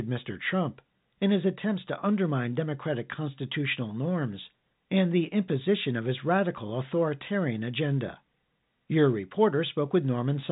Mr. Trump in his attempts to undermine democratic constitutional norms and the imposition of his radical authoritarian agenda. Your reporter spoke with Norman